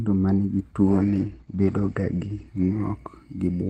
manigi tuo ni bedo ga gi ng'ok gi